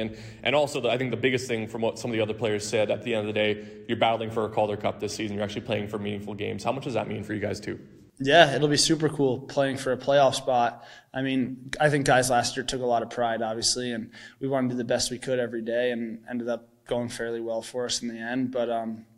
in, and also the, I think the biggest thing from what some of the other players said at the end of the day, you're battling for a Calder Cup this season. You're actually playing for meaningful games. How much does that mean for you guys too? yeah, it'll be super cool playing for a playoff spot. I mean, I think guys last year took a lot of pride, obviously, and we wanted to do the best we could every day, and ended up going fairly well for us in the end. But um,